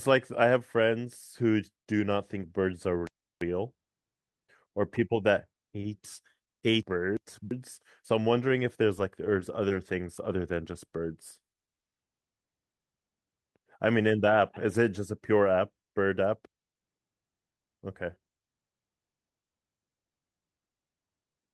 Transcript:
like I have friends who do not think birds are real, or people that hate hate birds. So I'm wondering if there's like there's other things other than just birds. I mean, in the app, is it just a pure app, bird app? Okay.